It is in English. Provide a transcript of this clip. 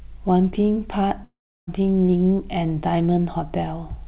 Waringin Park Link and Diamond Hotel